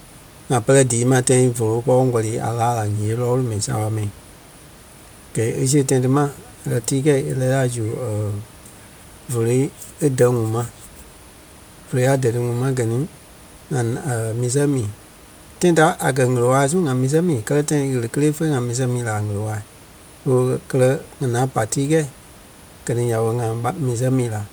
ŋa pere dii ma tãi voloi kpɔŋ kɔli a laa la ǹyee lɔɔlu mɛi saaɓa mɛi. Gɛɛ e siɣe tãi ti ma ŋa kɛ́ tíi kɛ̂i e lɛ́ɛ la zu vóloi e dɛ́ ŋuŋ ma. Vóloi a dɛ ti ŋuŋ ma gɛ ni ŋa mii sɛŋ mii. Tãi ta a kɛ̀ ɣele waa su ŋa mii sɛŋ mii kɛlɛ tãi ɣele kelee fé ŋa mii sɛŋ mii la a ɣèle-waa. So kɛlɛ ŋa ŋaŋ pai tíi kɛ̂i, gɛ ni nya ɓé ŋa pa mii sɛŋ mii la.